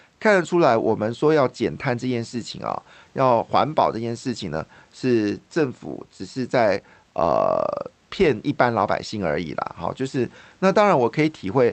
看得出来。我们说要减碳这件事情啊，要环保这件事情呢，是政府只是在呃。骗一般老百姓而已啦，好，就是那当然我可以体会，